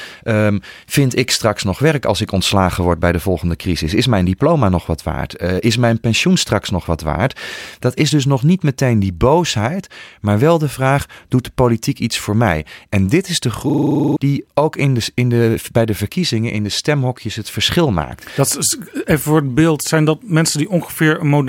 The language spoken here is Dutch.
ehm, vind ik straks nog werk als ik ontslagen word bij de volgende crisis? Is mijn diploma nog wat waard? Eh, is mijn pensioen straks nog wat waard? Dat is dus nog niet meteen die boosheid, maar wel de vraag: doet de politiek iets voor mij? En dit is de groep die ook in de, in de, bij de verkiezingen in de stemhokjes het verschil maakt. Dat is, even voor het beeld, zijn dat mensen die ongeveer een modaal